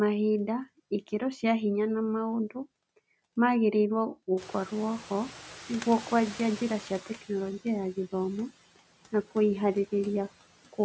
mahinda, ikĩro cia hinya na maũndũ magĩrĩirwo gũkorwoho nĩguo kũanjia njĩra cia Tekinoronjĩ ya Gĩthomo na kũĩharĩria